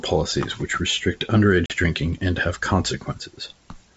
policies which restrict underage drinking and have consequences.